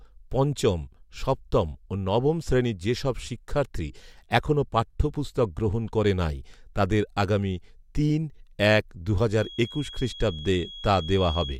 পঞ্চম, সপ্তম ও নবম শ্রেণির যেসব শিক্ষার্থী এখনো পাঠ্যপুস্তক গ্রহণ করে নাই, তাদের আগামী তিন এক দুহাজার একুশ খ্রিস্টাব্দে তা দেওয়া হবে